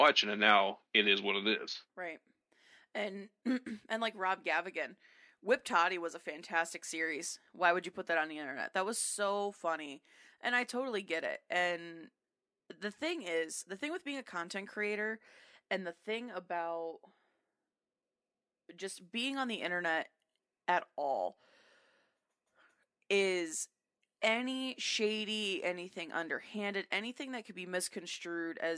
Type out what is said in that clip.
watching and now it is what it is right and and like rob gavigan whip toddy was a fantastic series why would you put that on the internet that was so funny and i totally get it and the thing is the thing with being a content creator and the thing about just being on the internet at all is any shady anything underhanded anything that could be misconstrued as